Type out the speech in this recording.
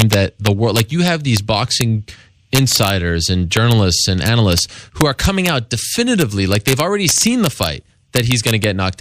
that the world like you have these boxing insiders and journalists and analysts who are coming out definitively like they've already seen the fight that he's going to get knocked